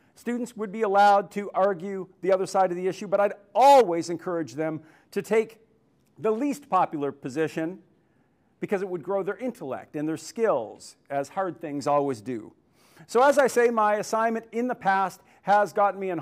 Students would be allowed to argue the other side of the issue, but I'd always encourage them to take the least popular position because it would grow their intellect and their skills, as hard things always do. So, as I say, my assignment in the past has gotten me in